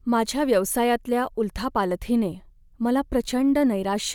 माझ्या व्यवसायातल्या उलथापालथीने मला प्रचंड नैराश्य